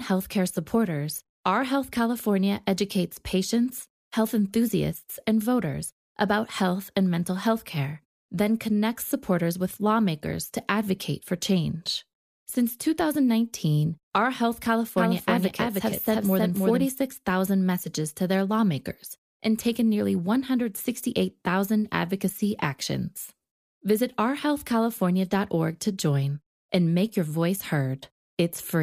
healthcare supporters, Our Health California educates patients, health enthusiasts, and voters about health and mental health care, then connects supporters with lawmakers to advocate for change. Since 2019, Our Health California advocates have sent more than 46,000 messages to their lawmakers and taken nearly 168,000 advocacy actions. Visit ourhealthcalifornia.org to join and make your voice heard. It's free.